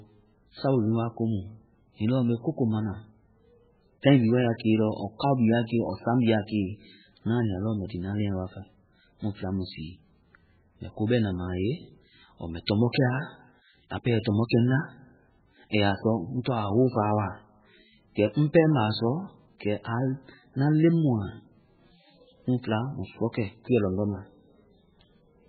sabu bi wa komu hiŋi lɔ me kooko mana, taai bhii wae a ke lɔ, ɔɔ kao bi a ke ɔɔ saaŋ bi a ke, na lia lɔ mɛ ti na leŋ wa fɛ. Mu fla mui sii. Mɛ ko bɛna ma a ye ɔɔ tɔmbɔkɛ a. A pɛ ai tɔmbɔkɛ ŋda ai ya sɔ kɛ ŋ tɔŋ a wo faa wa. kɛ ŋ pɛ mɛ a sɔ kɛ aŋ-na leŋ mu a. Mu fla, mui sɔkɛ kuuɛ lɔŋdɔ ma.